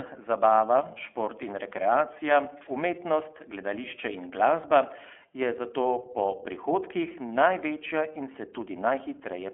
zabava, šport in rekreacija, umetnost, gledališče in glasba, je zato po prihodkih največja in se tudi najhitreje